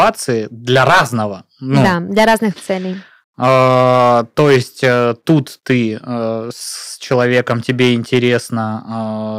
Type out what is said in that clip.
ситуации для разного. Ну, да, для разных целей. Э, то есть э, тут ты э, с человеком тебе интересно